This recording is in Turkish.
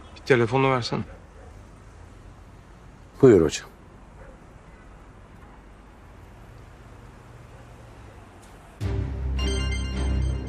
Bir telefonu versene. Buyur hocam.